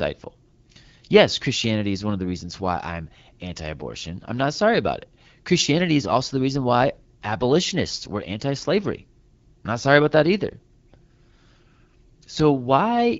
insightful. Yes, Christianity is one of the reasons why I'm anti abortion. I'm not sorry about it. Christianity is also the reason why abolitionists were anti slavery. Not sorry about that either. So, why